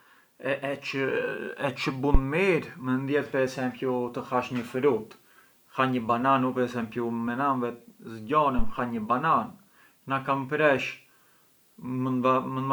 e çë… e çë bun mirë mënd jet per esempiu të hash një frutë, ha një bananë, u per esempiu menanvet zgjonem, ha një bananë, na kam mpresh